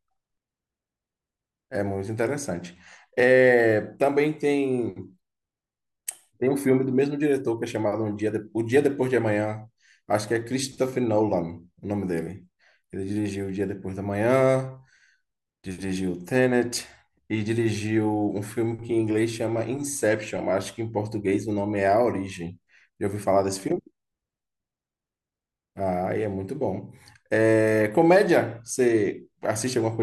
é muito interessante. É, também tem Tem um filme do mesmo diretor que é chamado um Dia De- O Dia Depois de Amanhã. Acho que é Christopher Nolan, o nome dele. Ele dirigiu O Dia Depois da Manhã, dirigiu Tenet e dirigiu um filme que em inglês chama Inception. mas Acho que em português o nome é A Origem. Já ouviu falar desse filme? Ah, e é muito bom. É, comédia, você assiste alguma